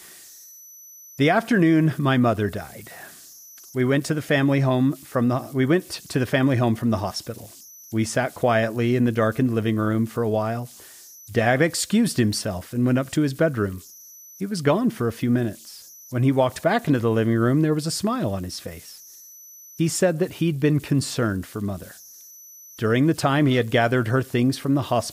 The afternoon my mother died. We went to the family home from the we went to the family home from the hospital. We sat quietly in the darkened living room for a while. Dad excused himself and went up to his bedroom. He was gone for a few minutes. When he walked back into the living room, there was a smile on his face. He said that he'd been concerned for Mother. During the time, he had gathered her things from the hospital